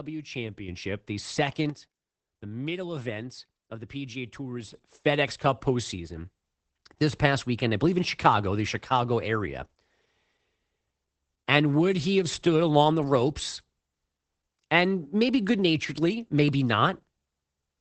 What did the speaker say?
Championship, the second, the middle event of the PGA Tour's FedEx Cup postseason this past weekend, I believe in Chicago, the Chicago area. And would he have stood along the ropes and maybe good naturedly, maybe not,